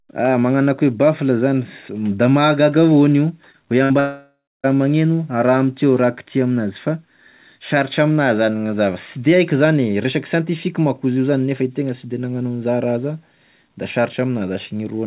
Magnano akô e bafla zany da mahagaga avao an'io oe ambadiky raha magneno araha amity ao e raha kitiha aminazy fa sarotry aminah zany gn'agnazava sy de haiko zany e, resaky siantifika mako izy io zany fa itegna sy de nagnano an'izà raha izà da sarotry aminah zasy gn'iroha